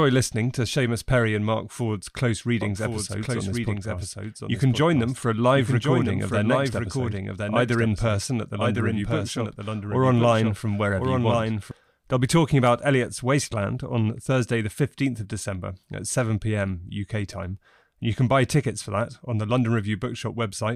listening to Seamus Perry and Mark Ford's Close Readings episodes on this podcast, you can join them for a live recording of their next episode, either in person at the London Review Bookshop or online from wherever you want. They'll be talking about Eliot's Wasteland on Thursday, the 15th of December at 7 pm UK time. You can buy tickets for that on the London Review Bookshop website